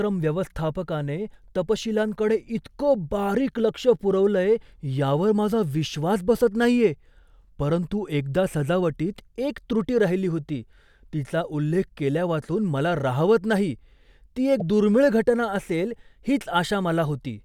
व्यवस्थापकाने तपशीलांकडे इतकं बारीक लक्ष पुरवलंय यावर माझा विश्वास बसत नाहीये, परंतु एकदा सजावटीत एक त्रुटी राहिली होती तिचा उल्लेख केल्यावाचून मला राहवत नाही. ती एक दुर्मिळ घटना असेल हीच आशा मला होती